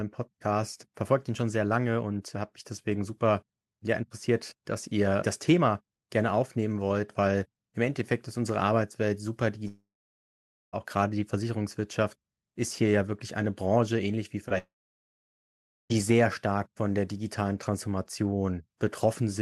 Podcast. Verfolgt ihn schon sehr lange und habe mich deswegen super ja, interessiert, dass ihr das Thema gerne aufnehmen wollt, weil im Endeffekt ist unsere Arbeitswelt super digital auch gerade die Versicherungswirtschaft ist hier ja wirklich eine Branche, ähnlich wie vielleicht sehr stark von der digitalen Transformation betroffen